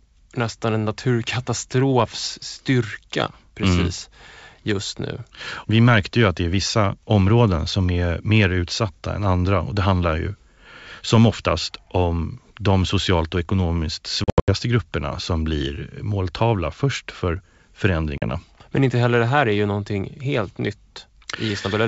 nästan en naturkatastrofs styrka precis mm. just nu. Vi märkte ju att det är vissa områden som är mer utsatta än andra och det handlar ju som oftast om de socialt och ekonomiskt svagaste grupperna som blir måltavla först för förändringarna. Men inte heller det här är ju någonting helt nytt i Istanbul, eller